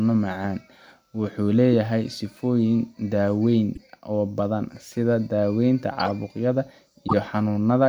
macan, wuxu leyaxay sigoyin daweyn oo badan, sidha daweynta cabuqyada iyo hanunyada